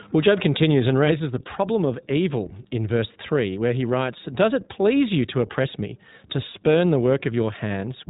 Well, Job continues and raises the problem of evil in verse 3, where he writes, Does it please you to oppress me, to spurn the work of your hands,